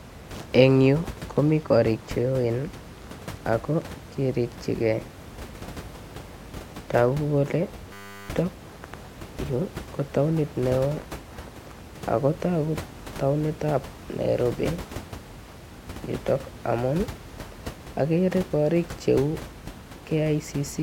Eng yuu komii korik cheoen ak ko kirikyikee, tokuu kole yuton yuu ko taonit neoo ak ko tokuu taonitab Nairobi nitok amuun okeree korik cheu KICC